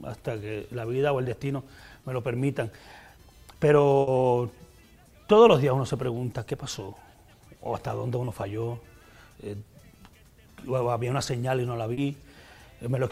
hasta que la vida o el destino me lo permitan. Pero todos los días uno se pregunta qué pasó, o hasta dónde uno falló. Luego eh, había una señal y no la vi. Eh, me lo